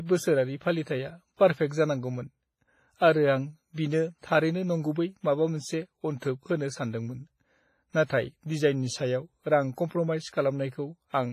बोसोरारि फालिथाइया पार्फेक्ट जानांगौमोन, आरो आं बिनो थारैनो नंगुबै माबा मोनसे अनथोब होनो सानदोंमोन। नाथाय डिजाइननि सायाव रां कमप्र'माइज खालामनायखौ आं